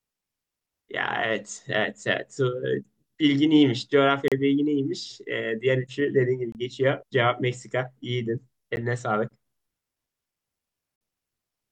Ya evet, evet, evet. Bilgin iyiymiş. Coğrafya bilgin iyiymiş. Ee, diğer üçü dediğin gibi geçiyor. Cevap Meksika. İyiydin. Eline sağlık.